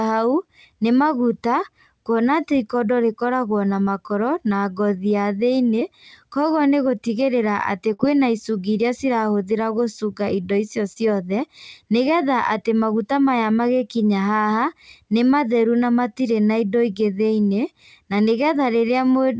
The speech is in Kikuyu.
hau, nĩmaguta, kuona atĩ ikondo rĩkoragwo na makoro, na ngothi ya thĩinĩ, koguo nĩgũtigĩrĩra atĩ kwĩna icungĩ iria cirahũthĩra gũcunga indo icio ciothe, nĩgetha atĩ maguta maya magĩkinya haha, nĩmatheru na matirĩ na indo ingĩ thĩinĩ, na nĩgetha rĩrĩa mũ